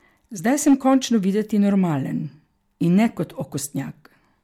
Zdaj sem končno videti normalen, in ne kot okostnjak.